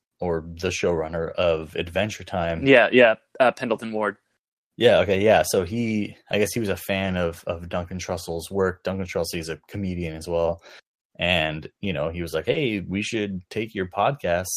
or the showrunner of Adventure Time. Yeah, yeah, uh, Pendleton Ward. Yeah, okay, yeah. So he, I guess he was a fan of of Duncan Trussell's work. Duncan Trussell is a comedian as well, and you know he was like, "Hey, we should take your podcasts